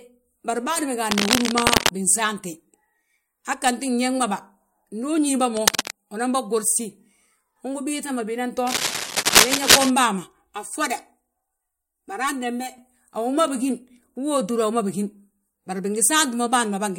bari bâan bége, aa nna húri binsaanti. Hanganti gñég ma bà, ndu uñínbà mo, unanbà gorsi, ungi biiŧa mo, binanto. Binan nyaa gom bàa ma, a ffoda, bari handembe a wi ma bigíni wo túur, wo túur a wima bigini. Bari bingi saanti mo bâan bâ